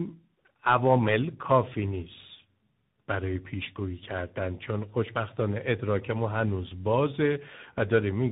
عوامل کافی نیست برای پیشگویی کردن چون خوشبختانه ادراک ما هنوز بازه و داره میگه